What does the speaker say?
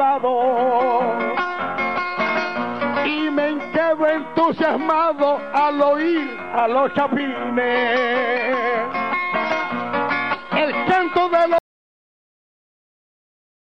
poblados. Y me quedo entusiasmado al oír a los chapines. El canto de los por